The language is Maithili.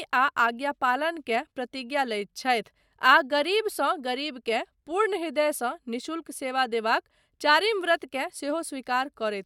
आ आज्ञापालन केँ प्रतिज्ञा लैत छथि आ गरीबसँ गरीबकेँ पूर्ण हृदयसँ निःशुल्क सेवा देबाक चारिम व्रतकेँ सेहो स्वीकार करैत